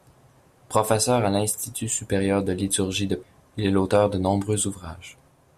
Professeur à l'Institut supérieur de liturgie de il est l'auteur de nombreux ouvrages.